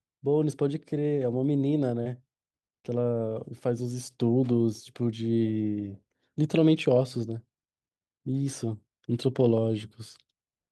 Bones, pode crer, é uma menina, né? Que ela faz uns estudos, tipo, de... Literalmente ossos, né? Isso, antropológicos.